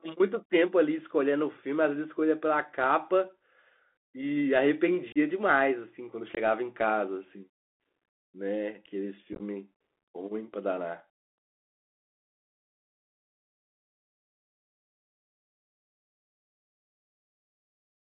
muito tempo ali escolhendo o filme, às vezes escolhia pela capa e arrependia demais, assim, quando chegava em casa, assim, né? Aqueles filmes ruim pra danar.